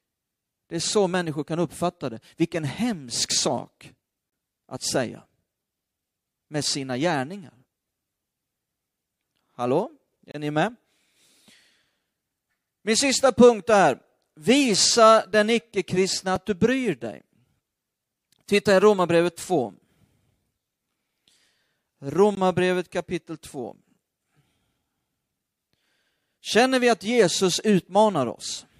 Det är så människor kan uppfatta det. Vilken hemsk sak att säga med sina gärningar. Hallå, är ni med? Min sista punkt är Visa den icke-kristna att du bryr dig. Titta i Romarbrevet 2. Romarbrevet kapitel 2. Känner vi att Jesus utmanar oss?